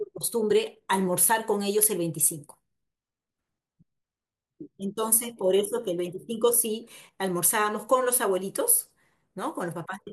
costumbre almorzar con ellos el veinticinco Entonces, por eso que el 25 sí almorzábamos con los abuelitos, ¿no? Con los papás de